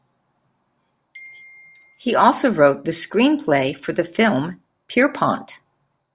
He also wrote the screenplay for the film "Pierrepoint".